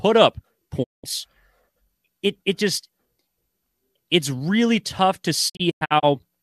put up points, it it just it's really tough to see how